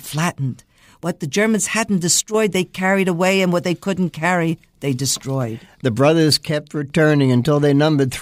flattened. What the Germans hadn't destroyed, they carried away, and what they couldn't carry, they destroyed. The brothers kept returning until they numbered